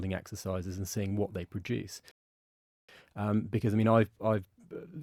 building exercises and seeing what they produce. Um, because I mean, I've I've